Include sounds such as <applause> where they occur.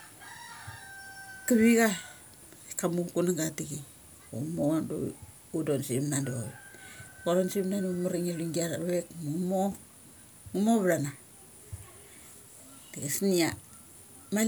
<noise> ki vi cha, ka mu kunangga tha ti chai. Kamu cha da do dum setham na dava <noise> ngua thonsa tham na da mamar a ngi lu de gia rovek da nga mor, nga mor vtha na. Gisnia mali